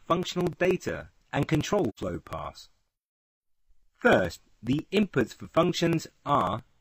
functional data and control flow paths. First, the inputs for functions are